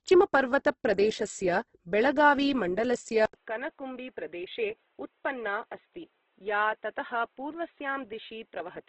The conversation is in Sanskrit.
पश्चिमपर्वतप्रदेशस्य बेळगावी मण्डलस्य कनकुम्बी प्रदेशे उत्पन्ना अस्ति, या ततः पूर्वस्यां दिशि प्रवहति।